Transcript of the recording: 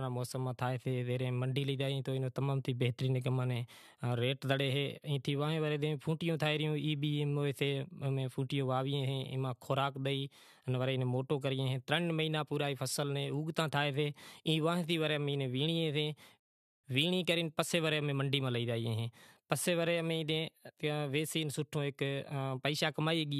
ای حساب اے کی